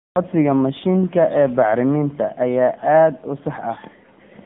Codsiga mashiinka ee bacriminta ayaa aad u sax ah.